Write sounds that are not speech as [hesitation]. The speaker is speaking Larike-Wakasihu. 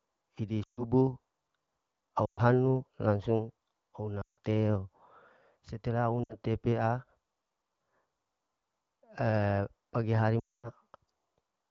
hidi subuh au hanu langsung auna te o, setelah au una te pea [hesitation] pagi hari